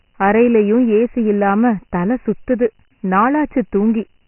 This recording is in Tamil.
அறைலயும் ஏசி இல்லாம தலை சுத்துது. நாளாச்சு தூங்கி.